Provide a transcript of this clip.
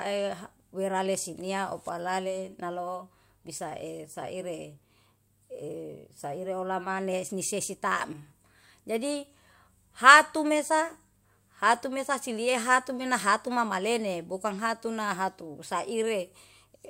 weralesinia opalale nalo bisa e saire e olamani nisesi taem. Jadi hatumesa silea hatumena hatumama lene bukan hatu nahatu saire,